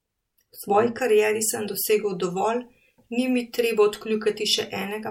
V svoji karieri sem dosegel dovolj, ni mi treba odkljukati še enega